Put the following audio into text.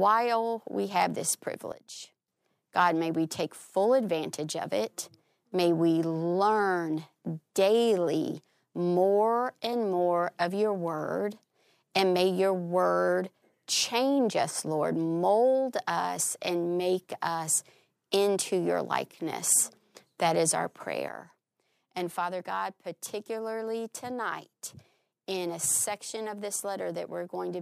while we have this privilege, God, may we take full advantage of it. May we learn daily more and more of your word. And may your word change us, Lord, mold us, and make us into your likeness. That is our prayer. And Father God, particularly tonight, in a section of this letter that we're going to